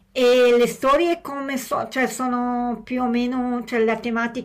E le storie come so, cioè sono più o meno, cioè la tematica